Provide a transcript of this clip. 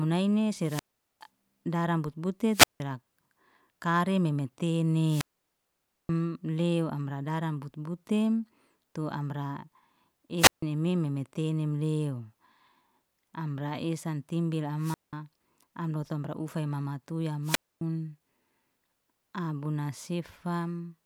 munaine daran but- but tu sera, kare meme tenem, am lew am radaram but- but tem tu amra esen eme meme tenem lew. Amra esan timbil ama, am lotu amra ufe mamatuya maun, am buna sifam,